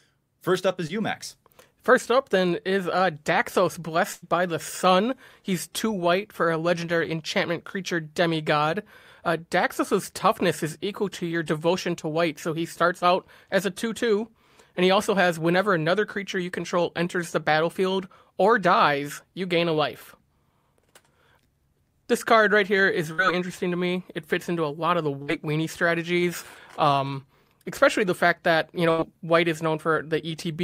First up is Umax. First up, then, is uh, Daxos Blessed by the Sun. He's two white for a legendary enchantment creature demigod. Uh, Daxos's toughness is equal to your devotion to white, so he starts out as a 2 2. And he also has whenever another creature you control enters the battlefield or dies, you gain a life. This card right here is really interesting to me. It fits into a lot of the white weenie strategies. Um, especially the fact that you know white is known for the ETB